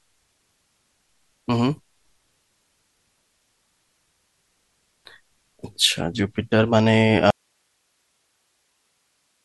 हम्म हम्म। अच्छा जुपिटर माने शनि